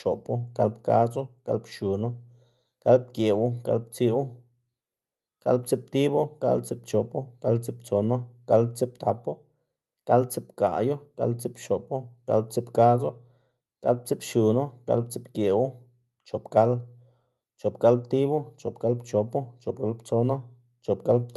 galpgadzu, galpxunu, galpgeꞌwu, galptsiꞌwu, galptsiꞌptibu, galptsiꞌpchopu, galptsiꞌptsonu, galptsiꞌptapu, galptsiꞌpgaꞌyu, galptsiꞌpxopu, galptsiꞌpgadzu, galptsiꞌpxunu, galptsiꞌpgeꞌwu, chopgal, chopgalptibu, chopgalpchopu, chopgalptson, chopgalptapu,